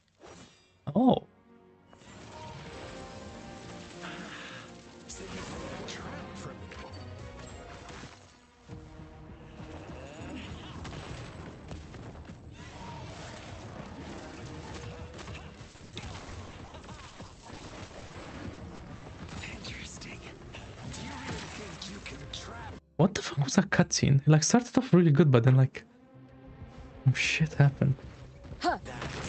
Oh. a cutscene. It like started off really good, but then like oh, shit happened. Hopefully